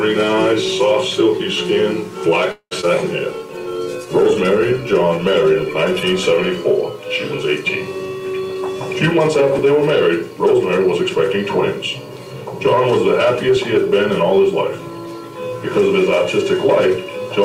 green eyes, soft, silky skin, black satin hair. Rosemary and John married in 1974. She was 18. A few months after they were married, Rosemary was expecting twins. John was the happiest he had been in all his life. Because of his artistic life,